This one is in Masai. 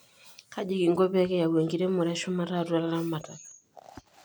Kaji kinko pee kiyau enkiremore eshumata atua ilaramatak?